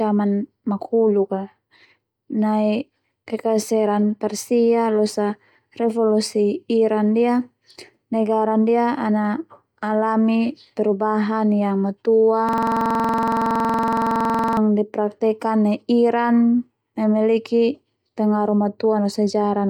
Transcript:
jaman makhuluk a nai kekaiseran persia losa revolusi Iran ndia negara ndia ana alami perubahan yang matua yang dipraktekkan nai Iran memiliki pengaruh matua sejarah